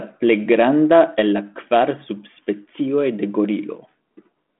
plej granda el la kvar subspecioj de gorilo.